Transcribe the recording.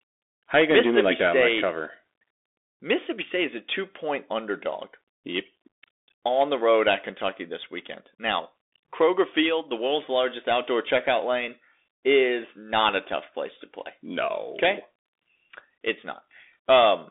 How you going to do me like that State, on cover? Mississippi State is a two point underdog. Yep. On the road at Kentucky this weekend. Now, Kroger Field, the world's largest outdoor checkout lane, is not a tough place to play. No. Okay. It's not. Um,